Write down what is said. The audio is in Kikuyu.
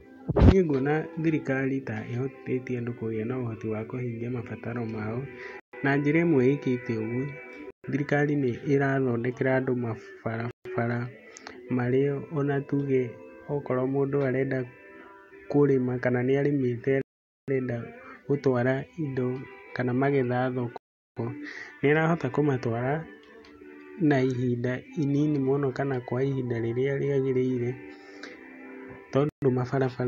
Nii nguona thirikari ta ĩhotithitie andu kũgĩa na ũhoti wa kũhingia mabataro mao. Na njĩra ĩmwe ĩkĩte ũguo, thirikari nĩ ĩrathondekera andũ mabarabara, marĩa ona tuge okorwo mũndũ arenda kũrĩma kana nĩ arĩmĩte arenda gũtwara indo kana magetha thoko. Nĩ arahota kũmatwara na ihinda inini mũno, kana kwa ihinda rĩrĩa rĩagĩrĩire. Tondũ mabarabara